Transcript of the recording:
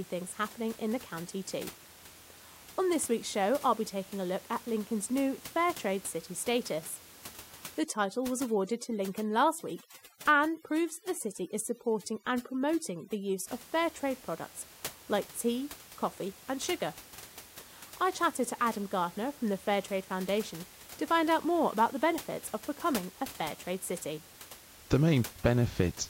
things happening in the county too. On this week's show, I'll be taking a look at Lincoln's new Fair Trade City status. The title was awarded to Lincoln last week and proves that the city is supporting and promoting the use of fair trade products like tea, coffee, and sugar. I chatted to Adam Gardner from the Fair Trade Foundation to find out more about the benefits of becoming a fair trade city. The main benefit